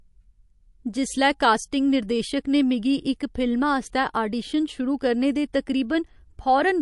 जिसलै कास्टिंग निर्देशक ने मिगी इक फिल्मा आस्तै आडीशन शुरू करने दे तकरीबन फौरन